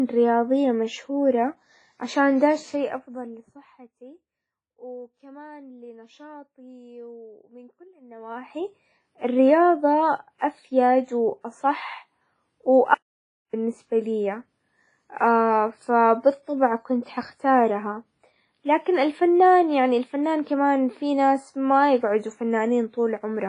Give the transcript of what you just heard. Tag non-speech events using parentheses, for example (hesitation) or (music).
رياضية مشهورة عشان دا الشي افضل لصحتي، وكمان لنشاطي ومن كل النواحي الرياضة افيد واصح، وافضل بالنسبة ليا، (hesitation) بالطبع كنت حختارها، لكن الفنان يعني الفنان كمان في ناس ما يقعدوا فنانين طول عمرهم.